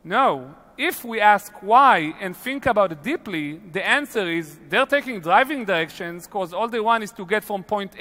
No, if we ask why and think about it deeply, the answer is they're taking driving directions because all they want is to get from point